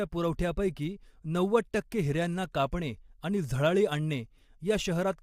पुरवठ्यापैकी नव्वद टक्के हिऱ्यांना कापणे आणि झळाळी आणणे या शहरात